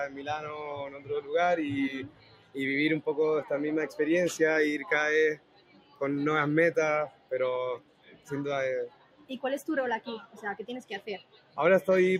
en Milano o en otro lugar, y, y vivir un poco esta misma experiencia, ir cada vez con nuevas metas, pero sin duda... Eh, ¿Y cuál es tu rol aquí? O sea, ¿qué tienes que hacer? Ahora estoy